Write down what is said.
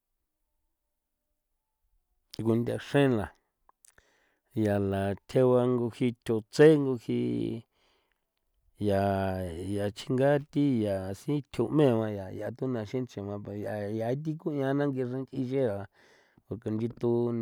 gunthaxren la yala thegua ngujii thutse ngujii ya ya chingathi yaa sithu 'meba ya ya tonanxi nchejma paya ya thi ku'iana nge xran nch'i yea porque nyitu